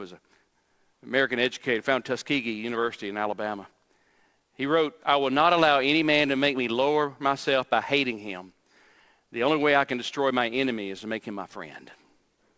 was an American educator, found Tuskegee University in Alabama. He wrote, I will not allow any man to make me lower myself by hating him. The only way I can destroy my enemy is to make him my friend.